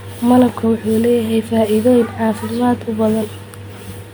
Malabka wuxuu leeyahay faa'iidooyin caafimaad oo badan.